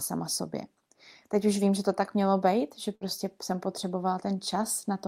sama sobě. Teď už vím, že to tak mělo být, že prostě jsem potřebovala ten čas na to